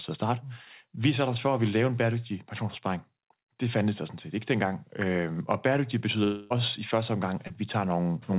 sted at starte. Vi satte os for, at vi lave en bæredygtig pensionsopsparing. Det fandtes der sådan set ikke dengang. Øhm, og bæredygtig betyder os i første omgang, at vi tager nogle, nogle